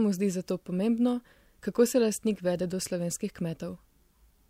mu zdi zato pomembno, kako se lastnik vede do slovenskih kmetov.